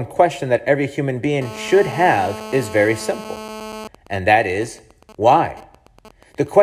question that every human being should have is very simple, and that is why? The